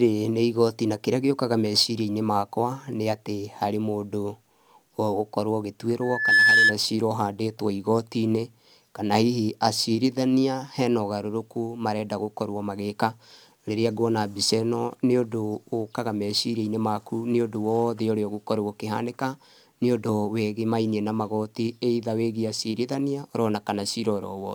nĩ igoti, na kĩrĩa gĩũkaga meciria-inĩ makwa nĩ atĩ harĩ mũndũ ũgũkorũo ũgĩtuĩrwo kana hena cira ũhandĩtwo igoti-inĩ kana hihi acirithania he na ũgarũrũkũ marenda gũkorũo magĩka. Rĩrĩa nguona mbica ĩno nĩ ũndũ ũkaga meciria-inĩ makũ nĩ ũndũ wothe ũrĩa ũgũkorwo ũkĩhanĩka, nĩ ũndũ wĩgĩmainiĩ na magoti either wĩgie acirithania onakana cira orowothe.